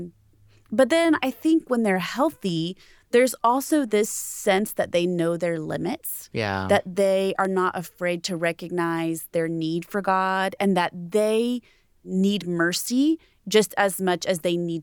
Um, but then I think when they're healthy, there's also this sense that they know their limits. Yeah. That they are not afraid to recognize their need for God and that they need mercy just as much as they need